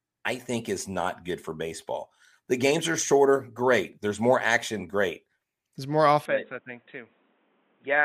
I think is not good for baseball. The games are shorter, great. There's more action, great. There's more offense, but, I think, too. Yeah,